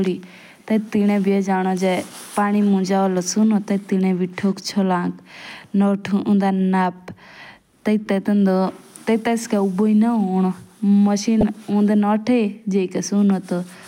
तेयी तिने भी ये झानो जे पानी मुंज होंडो सुनो।